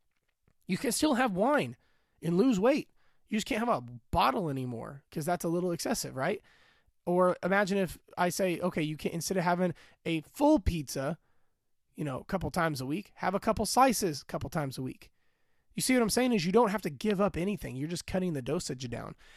You can still have wine and lose weight. You just can't have a bottle anymore because that's a little excessive, right? Or imagine if I say, okay, you can instead of having a full pizza, you know, a couple times a week, have a couple slices a couple times a week. You see what I'm saying is you don't have to give up anything. You're just cutting the dosage down.